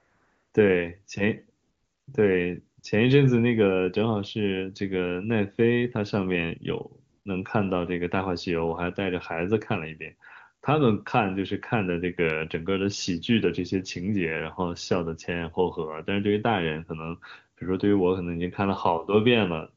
对，前，对，前一阵子那个正好是这个奈飞，它上面有能看到这个《大话西游》，我还带着孩子看了一遍。他们看就是看的这个整个的喜剧的这些情节，然后笑的前仰后合。但是对于大人，可能比如说对于我，可能已经看了好多遍了，